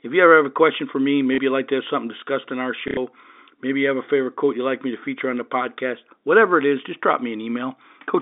if you ever have a question for me, maybe you'd like to have something discussed on our show, maybe you have a favorite quote you'd like me to feature on the podcast, whatever it is, just drop me an email,